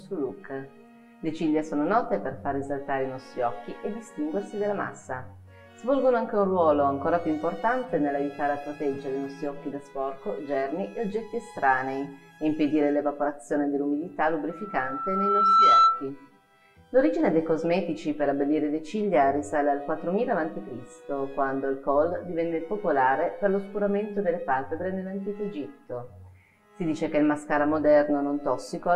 nostro look. Le ciglia sono note per far esaltare i nostri occhi e distinguersi dalla massa svolgono anche un ruolo ancora più importante nell'aiutare a proteggere i nostri occhi da sporco, germi e oggetti estranei e impedire l'evaporazione dell'umidità lubrificante nei nostri occhi. L'origine dei cosmetici per abbellire le ciglia risale al 4000 a.C., quando il col divenne popolare per l'oscuramento delle palpebre nell'antico Egitto. Si dice che il mascara moderno non tossico